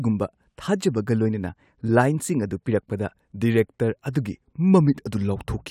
ꯑꯁꯤꯒꯨꯝꯕ ꯊꯥꯖꯕꯒ ꯂꯣꯏꯅꯅ ꯂꯥꯏꯟꯁꯤꯡ ꯑꯗꯨ ꯄꯤꯔꯛꯄꯗ ꯗꯤꯔꯦꯛꯇꯔ ꯑꯗꯨꯒꯤ ꯃꯃꯤꯠ ꯑꯗꯨ ꯂꯥꯎꯊꯣꯛꯈꯤ꯫